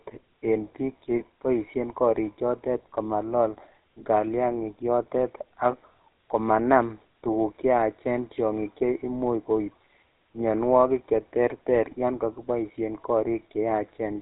en pik che poishen korichotet komalol kaliang'ik yotet ak komanam tuguk che yachen, tiang'ik che imuch mianwagik che terter yan kakipoishe korik che yachen